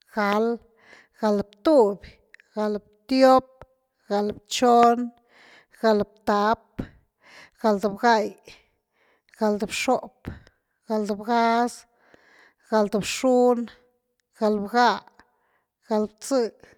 ga’al, ga’al btuby, ga’al btiop, ga’al bchon, ga’al btaap, ga’al bga’ay, ga’al xop, ga’al ga’ax, ga’al bxun, ga’al bga’a, ga’al btx.